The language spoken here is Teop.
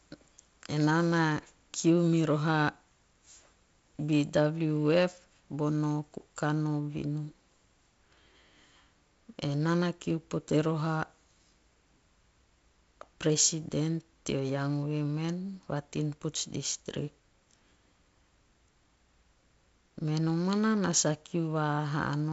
Enaa na kiu miroho a'bwf' bono kukan o vinu. enaa na kiu pote roho a'president'teo young women va tinputz district. Me nomana. enaa sa kiu vaha hanom.